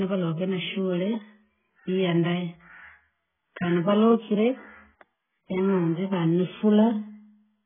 valoke nashure, iyandae kani valokire ning'onze kani fura,